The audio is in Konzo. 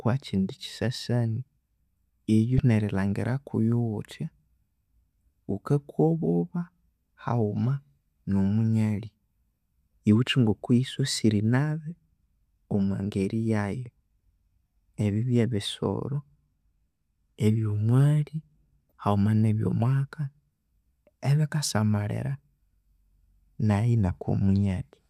ekindi kisasani eyo nerilhangira kuyu wuthya wukakwa obuba haghuma no munyalhi, ebyo byebisoro ebyomwali haghuma nebyo mwaka ebya ngasamalhira naghe engakwa omunyali.